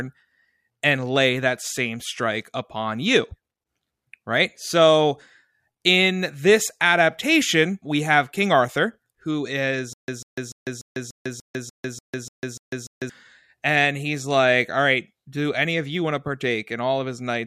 and lay that same strike upon you. Right? So in this adaptation, we have King Arthur, who is And he's like, All right, do any of you want to partake? And all of his knights